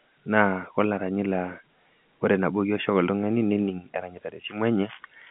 naa olaranyi laa ore nabo kioshoki oltung'ani nening' eranyita te simu enye